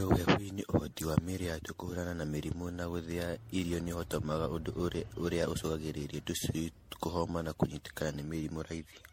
tũigagwo heho-inĩ ũhoti wa mĩĩrĩ yatuo kũhũrana na mĩrimũ na gũthĩa irio nĩũhotomaga ũndũ ũrĩa ũcũngagĩrĩria tũcui kũhoma na kũnyitĩkaga nĩ mĩrimũ raithi.